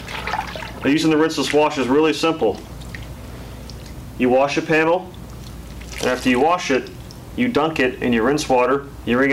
Now using the rinseless wash is really simple. You wash a panel, and after you wash it, you dunk it in your rinse water, you wring